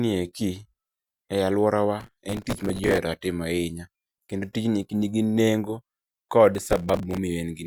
eki e alworawa en tich ma ji ohero timo ahinya, kendo tijni nigi nengo kod sababu momiyo en gi